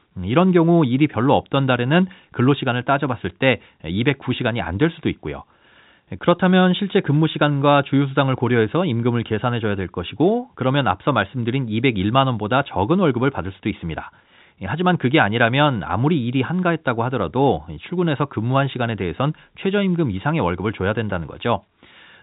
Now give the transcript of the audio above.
음, 이런 경우 일이 별로 없던 달에는 근로시간을 따져봤을 때 209시간이 안 될 수도 있고요. 예, 그렇다면 실제 근무 시간과 주휴수당을 고려해서 임금을 계산해 줘야 될 것이고 그러면 앞서 말씀드린 201만 원보다 적은 월급을 받을 수도 있습니다. 예, 하지만 그게 아니라면 아무리 일이 한가했다고 하더라도 출근해서 근무한 시간에 대해선 최저임금 이상의 월급을 줘야 된다는 거죠.